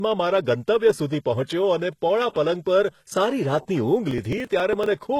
મારા ગંતવ્ય સુધી પહોંચ્યો અને પહોળા પલંગ પર સારી રાતની ઊંઘ લીધી, ત્યારે મને